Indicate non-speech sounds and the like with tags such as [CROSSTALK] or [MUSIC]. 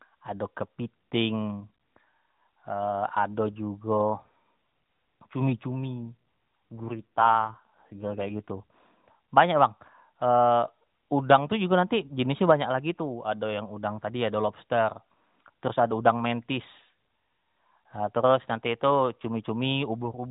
ado kepiting [HESITATION] ado jugo cumi-cumi, gurita segalo kek gitu, banyak bang, [HESITATION] udang tu jugo nanti jenis nyo jugo banyak lagi tu, ado yang udang tadi udang lobster, terus ado udang mentis terus nanti tu cumi-cumi, ubur-ubur